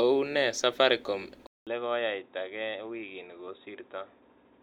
uu nee safaricom ole koyaita gee wikini kosirto